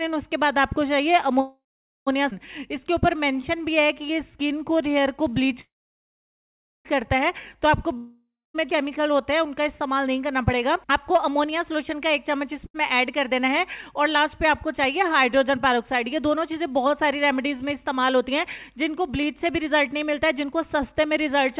उसके बाद आपको चाहिए अमोनिया इसके ऊपर मैंशन भी है कि ये स्किन को और हेयर को ब्लीच करता है तो आपको में केमिकल होता है उनका इस्तेमाल नहीं करना पड़ेगा आपको अमोनिया सोल्यूशन का एक चम्मच इसमें ऐड कर देना है और लास्ट पे आपको चाहिए हाइड्रोजन पारोक्साइड ये दोनों चीज़ें बहुत सारी रेमेडी स्टडीज़ में इस्तेमाल होती हैं जिनको ब्लीच से भी रिजल्ट नहीं मिलता है जिनको सस्ते में रिजल्ट